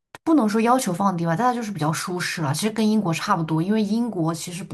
不能说要求放低吧，但它就是比较舒适了。其实跟英国差不多，因为英国其实不